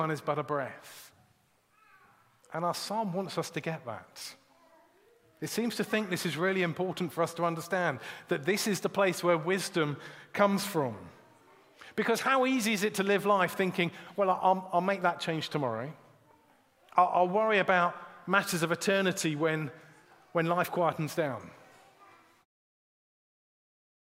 is but a breath. And our psalm wants us to get that. It seems to think this is really important for us to understand that this is the place where wisdom comes from. Because how easy is it to live life thinking, well, I'll, I'll make that change tomorrow? I'll, I'll, worry about matters of eternity when, when life quietens down, when I've got a bit more time to think about